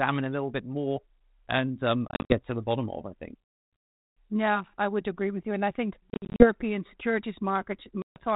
examine a little bit more, and um, and get to the bottom of. I think. Yeah, I would agree with you, and I think the European Securities Market